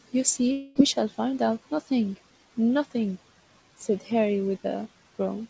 "You see, we shall find out nothing — nothing," said Harry, with a groan.